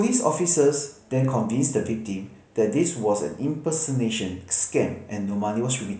police officers then convinced the victim that this was an impersonation scam and no money was